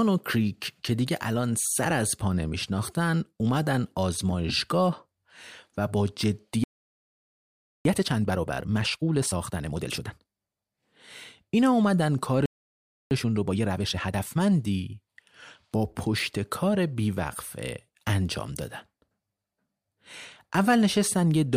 و کریک که دیگه الان سر از پا نمیشناختن اومدن آزمایشگاه و با جدیت چند برابر مشغول ساختن مدل شدن. اینا اومدن کارشون رو با یه روش هدفمندی با پشت کار بیوقفه انجام دادن. اول نشستن یه